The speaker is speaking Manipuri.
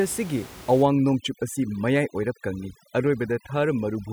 ꯑꯁꯤꯒꯤ ꯑꯋꯥꯡ ꯅꯣꯡꯆꯨꯞ ꯑꯁꯤ ꯃꯌꯥꯏ ꯑꯣꯏꯔꯞ ꯀꯪꯏ, ꯑꯔꯣꯏꯕꯗ ꯃꯔꯨꯚꯨꯃꯤꯗ